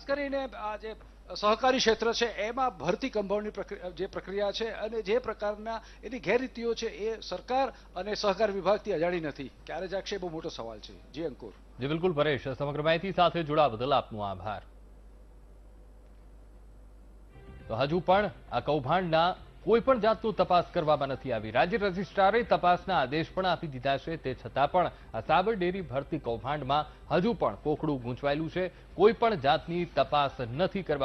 કરીને આ જે સહકારી ક્ષેત્ર છે એમાં ભરતી કમ્પાઉન્ડની જે પ્રક્રિયા છે અને જે પ્રકારના એની ગેરરીતિઓ છે એ સરકાર અને સહકાર વિભાગથી અજાણી નથી ક્યારે જાગશે બહુ મોટો સવાલ છે જી અંકુર જી બિલકુલ પરેશ સમગ્ર માહિતી સાથે જોડા બદલ આપનો આભાર તો હજુ પણ આ કૌભાંડના કોઈ પણ જાતનું તપાસ કરવામાં નથી આવી રાજ્ય રજિસ્ટ્રારે તપાસના આદેશ પણ આપી દીધા છે તે છતાં પણ આ સાબર ડેરી ભરતી કૌભાંડમાં હજુ પણ કોકડું ગૂંચવાયેલું છે કોઈ પણ જાતની તપાસ નથી